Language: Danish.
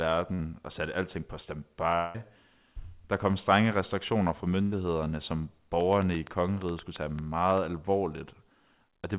verden og satte alting på standby. Der kom strenge restriktioner fra myndighederne, som borgerne i kongeriget skulle tage meget alvorligt. Og det